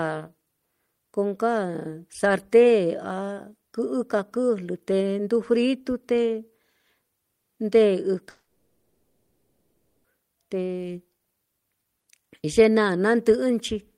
ko nka sarten á kɨ'ɨ ka'a kɨjlɨ te ndu fritu te ndee ɨka te ye naá nandɨ'ɨnchi.